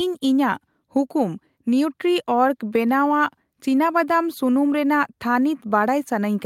ᱤᱧ ᱤᱧᱟᱜ ᱦᱩᱠᱩᱢ ᱱᱤᱣᱴᱨᱤᱚᱨᱜ ᱵᱮᱱᱟᱣᱟᱜ ᱪᱤᱱᱟᱵᱟᱫᱟᱢ ᱥᱩᱱᱩᱢ ᱨᱮᱱᱟᱜ ᱛᱷᱟᱱᱤᱛ ᱵᱟᱰᱟᱭ ᱥᱟᱹᱱᱟᱧ